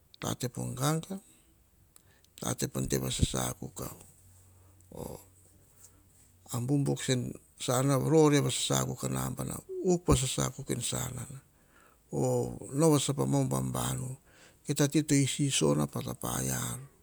tate po gaga, tate pa de vasasa akuk a bum box en sonana, rore vasasa akuk nabana. Uk vasasa akuk en sanana. O nao vasasa po ubam vanu. Kita ti to isiso na pa paia ar.